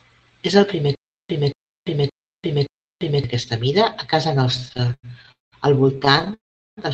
És el primer d'aquesta mida a casa nostra al voltant del